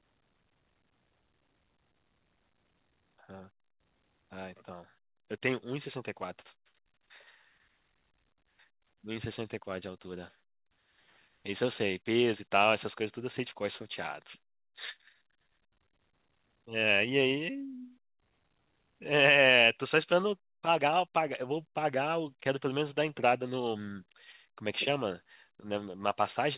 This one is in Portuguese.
Ah, ah, então. Eu tenho um um sessenta sessenta e quatro um e sessenta e quatro de altura. Isso eu sei. Peso e tal, essas coisas tudo eu sei de cor salteado. É, e aí? É, tô só esperando pagar, pagar. Eu vou pagar, eu quero pelo menos dar entrada no. Como é que chama? Na, na passagem,